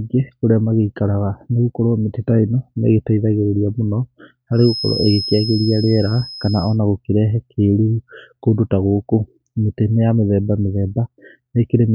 mĩngĩ kũrĩa magĩikaraga. Nĩ gũkorwo mĩtĩ ta ĩno nĩ ĩgĩteithagĩrĩria mũno harĩ gũkorwo ĩgĩkĩagĩria rĩera kana ona gũkĩrehe kĩruru kũndũ ta gũkũ. Mĩtĩ nĩ ya mĩthemba mĩthemba nĩ ĩkĩrĩ